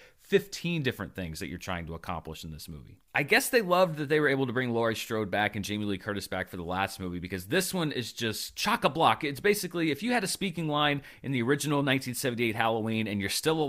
15 different things that you're trying to accomplish in this movie. I guess they loved that they were able to bring Laurie Strode back and Jamie Lee Curtis back for the last movie because this one is just chock a block. It's basically if you had a speaking line in the original 1978 Halloween and you're still